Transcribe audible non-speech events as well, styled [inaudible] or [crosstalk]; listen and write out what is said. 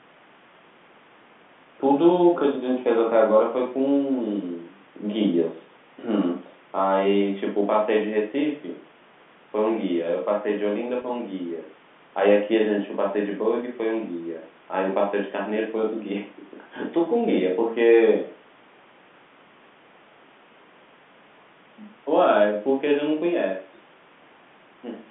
Tudo que a gente fez até agora foi com guias. Hum. Aí, tipo, o passeio de Recife foi um guia, aí o passeio de Olinda foi um guia. Aí aqui a gente, o passeio de bug foi um guia. Aí o passeio de Carneiro foi outro guia. [laughs] Tudo com guia, porque Uai, porque já não conhece. Hum,